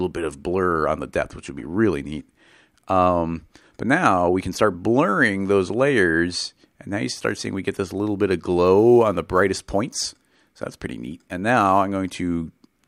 bit of blur on the depth, which would be really neat. Um, but now we can start blurring those layers. And now you start seeing we get this little bit of glow on the brightest points. So that's pretty neat. And now I'm going to